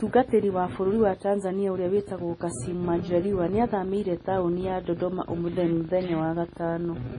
Mũtungatĩri wa Bũrũri wa Tanzania ũrĩa wĩtagwo Kassim Majaliwa nĩ aathamĩire taũni ya Dodoma ũmũthĩ mũthenya wa gatano.